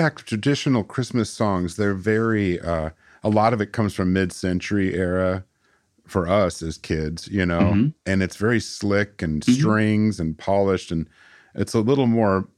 back to traditional Christmas songs, they're very. Uh, a lot of it comes from mid-century era for us as kids, you know, mm-hmm. and it's very slick and mm-hmm. strings and polished, and it's a little more